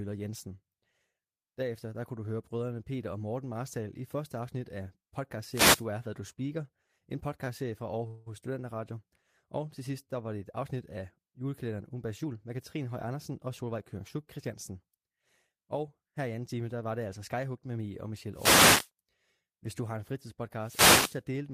Møller Jensen. Derefter der kunne du høre brødrene Peter og Morten Marstal i første afsnit af podcastserien Du er, hvad du speaker, en podcastserie fra Aarhus Studenter Radio. Og til sidst der var det et afsnit af julekalenderen Umbas Jul med Katrine Høj Andersen og Solvej Køring Christiansen. Og her i anden time, der var det altså Skyhook med mig og Michelle Awesome. Hvis du har en fritidspodcast, og du har lyst til at dele